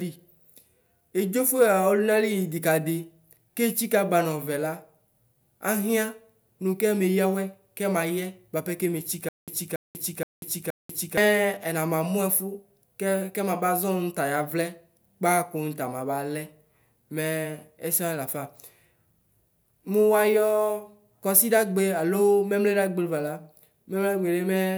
edzofue xa ɔlunali nʋ idikadi ketsikaba nɔvɛ la ahia nʋke meya awɛ kɛbayɛ buapɛ kemetsika ɛnama nʋ ɛfʋ kɛmaba zɔnʋ tayavlɛ kpa kʋnʋ tamabalɛ mɛ ɛsɛ wanɩ lafa. Mʋ aya kɔsiɖagbe alo mɛmlɛdagbe vala mɛmlɛdagbe mɛ